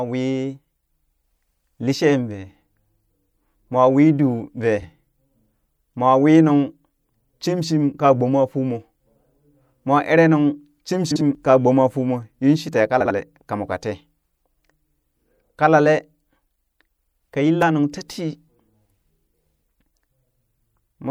wii lishee vee, moo wii duu vee moo winung shimshim ka gboma fuu moo mwa ere nuŋ shim shim ka gbomaa fuumoo yin shi tee kalalee ka moka te, kalale ka yilla nung tatii